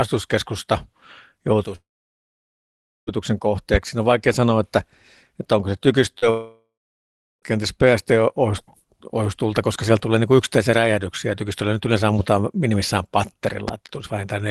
astuskeskusta joutuu tulituksen kohteeksi. Siinä on vaikea sanoa, että, että onko se tykistöä kenties PST-ohjustulta, koska siellä tulee niin kuin yksittäisiä räjähdyksiä. Tykistöllä nyt yleensä ammutaan minimissään patterilla, että tulisi vähintään